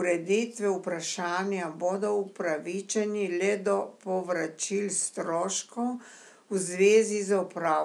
ureditve vprašanja bodo upravičeni le do povračil stroškov v zvezi z